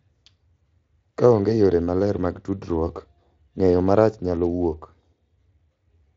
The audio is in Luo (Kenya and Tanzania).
Ka onge yore maler mag tudruok, ng’eyo marach nyalo wuok,